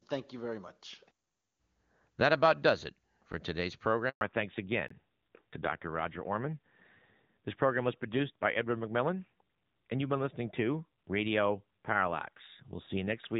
Thank you very much. That about does it for today's program. Our thanks again to Dr. Roger Orman. This program was produced by Edward McMillan, and you've been listening to Radio Parallax. We'll see you next week